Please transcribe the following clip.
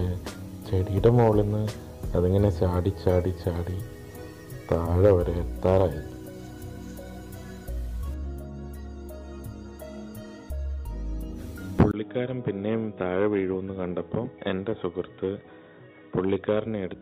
ചെടിയുടെ മുകളിൽ നിന്ന് അതിങ്ങനെ ചാടി ചാടി ചാടി താഴെ വരെ എത്താറായി പുള്ളിക്കാരൻ പിന്നെയും താഴെ വീഴുമെന്ന് കണ്ടപ്പോൾ എൻ്റെ സുഹൃത്ത് പുള്ളിക്കാരനെ എടുത്ത്